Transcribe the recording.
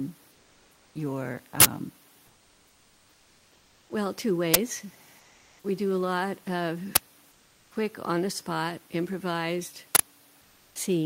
your? Um... Well, two ways. We do a lot of quick, on the spot, improvised scenes,